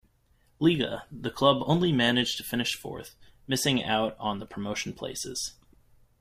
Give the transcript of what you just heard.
Liga, the club only managed to finish fourth, missing out on the promotion places.